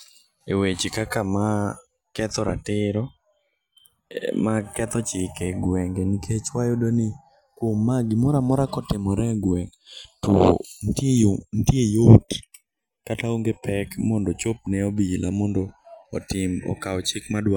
e weche kaka mar ketho ratiro mag ketho chike e gwenge nikech wayudo ni kuom ma gimoro amora ka otimore e gweng' to nitie yot kata onge pek mondo ochop ne obila mondo otim okaw chik